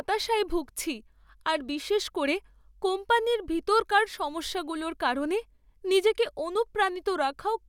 হতাশায় ভুগছি আর বিশেষ করে কোম্পানির ভেতরকার সমস্যাগুলোর কারণে নিজেকে অনুপ্রাণিত রাখাও